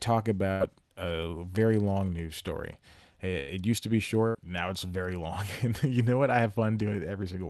talk about a very long news story. It, used to be short, now it's very long. And you know what? I have fun doing it every single